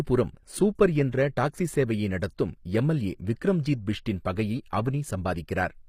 மறுபுறம், சூப்பர் என்ற டாக்ஸி சேவையை நடத்தும் எம்எல்ஏ விக்ரம்ஜீத் பிஷ்ட்டின் பகையை அவ்னி சம்பாதிக்கிறார்.